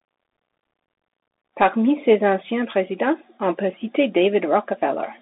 Parmi ses anciens présidents, on peut citer David Rockefeller.